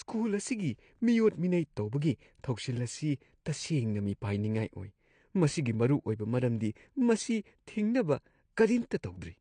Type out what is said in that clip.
School ꯑꯁꯤꯒꯤ ꯃꯤꯑꯣꯠ-ꯃꯤꯅꯩ ꯇꯧꯕꯒꯤ ꯊꯧꯁꯤꯜ ꯑꯁꯤ ꯇꯁꯦꯡꯅ ꯃꯤꯄꯥꯏꯅꯤꯡꯉꯥꯏ ꯑꯣꯏ ꯃꯁꯤꯒꯤ ꯃꯔꯨ ꯑꯣꯏꯕ ꯃꯔꯝꯗꯤ ꯃꯁꯤ ꯊꯤꯡꯅꯕ ꯀꯔꯤꯝꯇ ꯇꯧꯗ꯭ꯔꯤ ꯫